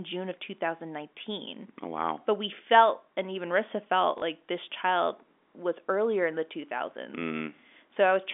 June of 2019. Oh wow. But we felt and even Rissa felt like this child was earlier in the 2000s. Mm. So I was